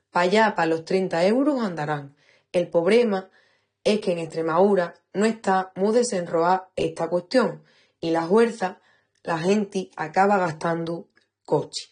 pallá palos trenta eurus andarán. El pobrema es que en Estremaúra no está mu desenroá esta custión i la huerça la genti acaba gastandu'l cochi.